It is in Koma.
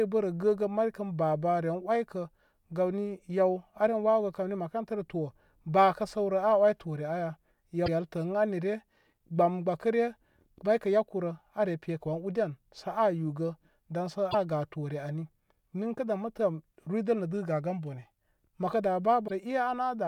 bəybərə gəgən mari kən ba ba ren oykə gawni yaw kaw aren wawəgə kamni makantərə to ba kə gəwrə a oy tore aya? Yaw yelətə ən aniregbəm gbəkəre may ke yakurə are pekə wan udi an sə a ugə daŋsə aga tore ani ninkə dam a tə ani ruydəl nə də gagan bone məkə da ba barə e ana